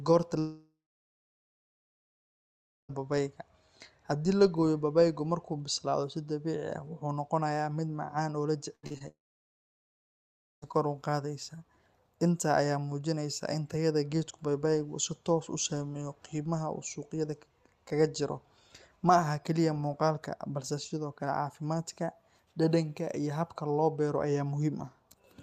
goorta babaayga. Haddii la gooyo babaayga markuu bislaado si dabiici ah, wuxuu noqonayaa mid macaan oo la jecel yahay, kor u qaadaysa. Intaas ayaa muujinaysa in tayada geedka babaaygu si toos ah u saameyso qiimaha uu suuqyada kaga jiro. Ma aha kaliya muuqaalka, balse sidoo kale caafimaadka, dhadhanka iyo habka loo beero ayaa muhiim ah.